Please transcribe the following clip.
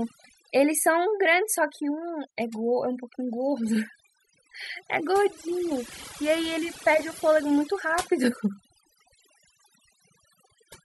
Eles são grandes, só que um é, go é um pouquinho gordo. É gordinho. E aí ele perde o fôlego muito rápido.